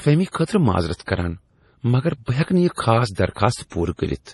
فہمی خٲطرٕ معذرت کران، مگر بہٕ ہیکہٕ نہٕ یہٕ خاص درخواست پورٕ کٔرتھ۔